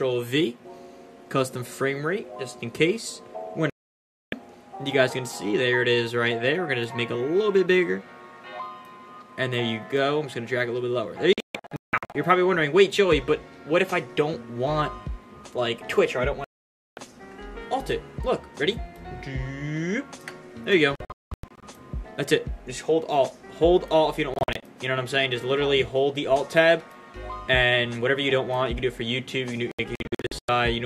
V, custom frame rate, just in case. We're going And you guys can see, there it is right there. We're going to just make it a little bit bigger. And there you go. I'm just going to drag a little bit lower. There you go. Now, you're probably wondering, wait, Joey, but what if I don't want, like, Twitch or I don't want Alt it. Look, ready? There you go. That's it. Just hold Alt. Hold Alt if you don't want it. You know what I'm saying? Just literally hold the Alt tab and whatever you don't want, you can do it for YouTube, you can do, you can do this side, you